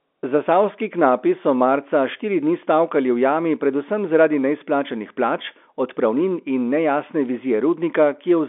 Zasavski knapi so marca štiri dni stavkali v jami predvsem zaradi neizplačanih plač, odpravnin in nejasne vizije rudnika, ki je v